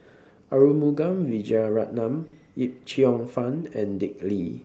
Arumugam Vijiaratnam Yip Cheong Fun and Dick Lee